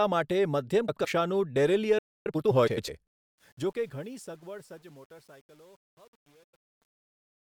માટે મધ્યમ કક્ષાનું ડેરેલિયર પૂરતું હોય છે, જોકે ઘણી સગવડ સજ્જ મોટરસાયકલો હબ ગિયર્સથી સજ્જ હોય છે.